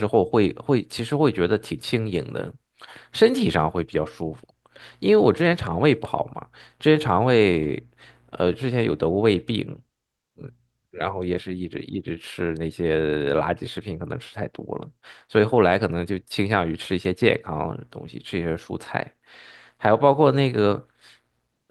后会会，其实会觉得挺轻盈的，身体上会比较舒服。因为我之前肠胃不好嘛，之前肠胃，呃，之前有得过胃病，嗯，然后也是一直一直吃那些垃圾食品，可能吃太多了。所以后来可能就倾向于吃一些健康的东西，吃一些蔬菜，还有包括那个